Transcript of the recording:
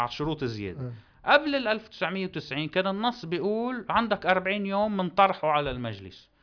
شروط زيادة ايه. قبل ال 1990 كان النص بيقول عندك 40 يوم من طرحه على المجلس